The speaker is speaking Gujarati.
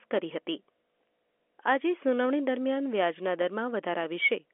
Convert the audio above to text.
કરી હતી આજે સુનાવણી દરમિયાન વ્યાજના દરમાં વધારા વિશે